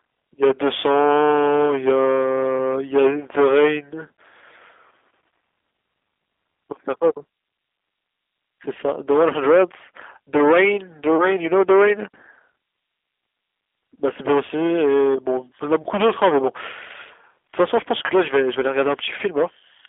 Il y a deux cents, il y a, il y a The Rain. Ouais, c'est incroyable. hein. C'est ça, The 100, The Rain, The Rain, you know The Rain? Bah, c'est bien aussi, et bon, on en a beaucoup d'autres, hein, mais bon. De toute façon, je pense que là, je vais, je vais aller regarder un petit film, hein.